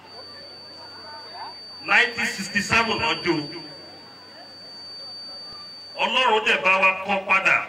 nineteen sixty seven ọjọ́ ọlọ́run dẹ̀ bá wa kọ́ padà